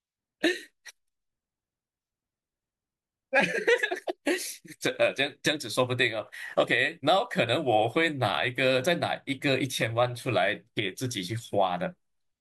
这呃这样这样子说不定哦。OK，然后可能我会拿一个再拿一个一千万出来给自己去花的。